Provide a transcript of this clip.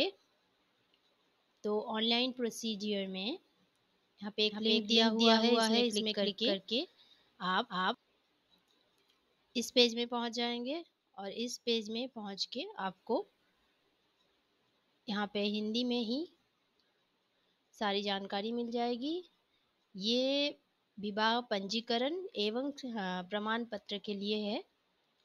तो online procedure में यहाँ पे एक लिंक दिया हुआ है इसमें क्लिक करके आप इस पेज में पहुँच जाएंगे और इस पेज में पहुंच के आपको यहाँ पे हिंदी में ही सारी जानकारी मिल जाएगी ये विवाह पंजीकरण एवं हाँ, प्रमाण पत्र के लिए है